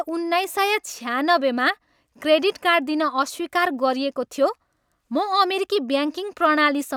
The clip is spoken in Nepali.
सन् उन्नाइस सय छयानब्बेमा क्रेडिट कार्ड दिन अस्वीकार गरिएको थियो, म अमेरिकी ब्याङ्किङ प्रणालीसँग